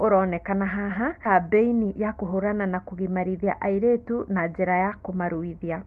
ũronekana haha kambeini ya kũhũrana na kũgimarithia airĩtu na njĩra ya kũmaruithia.